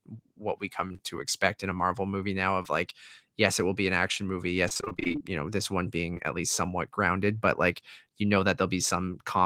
what we come to expect in a Marvel movie now of like yes, it will be an action movie. Yes, it'll be, you know, this one being at least somewhat grounded, but like you know that there'll be some